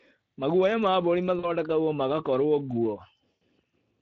Maguoya ma mbũri mathondekagwo magakorwo nguo.